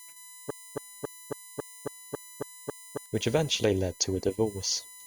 which eventually led to a divorce.